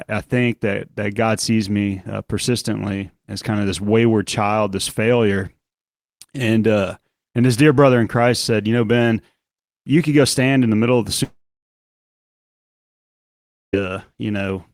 I think that, that God sees me uh, persistently as kind of this wayward child, this failure. And, uh, and his dear brother in Christ said, You know, Ben, you could go stand in the middle of the uh, you know,